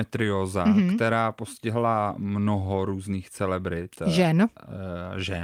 endometrioza, mm-hmm. která postihla mnoho různých celebrit. Žen. Žen.